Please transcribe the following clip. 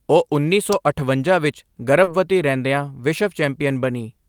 ਉਹ ਉੱਨੀ ਸੌ ਅਠਵੰਜਾ ਵਿੱਚ ਗਰਭਵਤੀ ਰਹਿੰਦਿਆਂ ਵਿਸ਼ਵ ਚੈਂਪੀਅਨ ਬਣੀ।